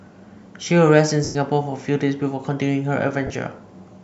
she will rest in Singapore for a few days before continuing her adventure